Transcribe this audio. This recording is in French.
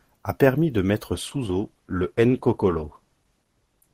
a permis de mettre sous eau le Nkokolo.